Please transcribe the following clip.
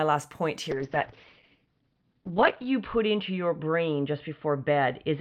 last point here is that what you put into your brain just before bed is